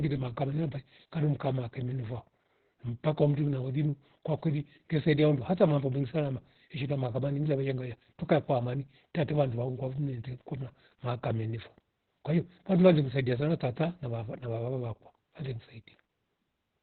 maka nyambai karem kama kaiminiva mpaka umnde unalolim kwa kweli kesaidia hondu hata mambo mengi salama kishita mahakami njaa ya vajengaya tukaa kwa amani tete wandu waungu vule chikwama maakamenifo kwa hio vandu wali kusaidia sana tata na wavo wawa wakwa aree kusaidia